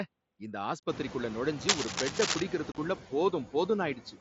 இந்த ஆஸ்பத்திரிக்குள்ள நுழைஞ்சு ஒரு பெட்ட பிடிக்கறதுக்குள்ள போதும் போதும்னு ஆயிடுச்சு